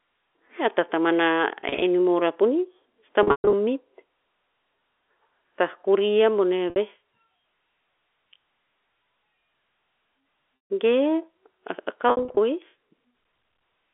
Eh, a tataman a enimor a ponih. Tataman o mit. Tah kori a bone veh. Ge, a- a kao koeh.